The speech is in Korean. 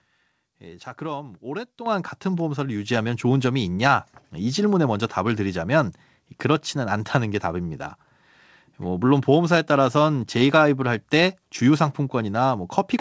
예, 자, 그럼 오랫동안 같은 보험사를 유지하면 좋은 점이 있냐? 이 질문에 먼저 답을 드리자면 그렇지는 않다는 게 답입니다. 뭐 물론 보험사에 따라선 재가입을 할 때 주유 상품권이나 뭐 커피